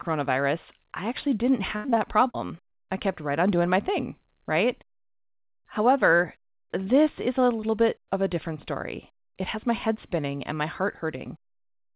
coronavirus, I actually didn't have that problem. I kept right on doing my thing, right? However, this is a little bit of a different story. It has my head spinning and my heart hurting